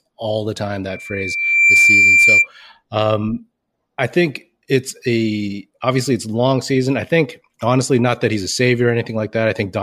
all the time that phrase this season so um i think it's a obviously it's long season i think honestly not that he's a savior or anything like that i think